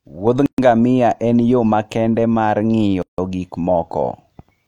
wuodh ngamia en yo makende mar ng'iyo gik moko.